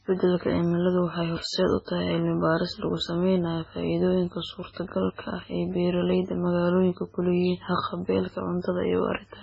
Isbeddelka cimiladu waxay horseed u tahay cilmi-baadhis lagu samaynayo faa'iidooyinka suurtagalka ah ee beeralayda magaalooyinku u leeyihiin haqab-beelka cuntada iyo waaritaanka.